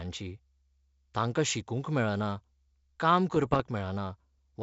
बायलांची, तांकां शिकूंक मेळना, काम करपाक मेळना